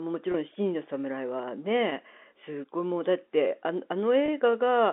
もちろん「七人の侍」はねすごいもうだってあの、あの映画が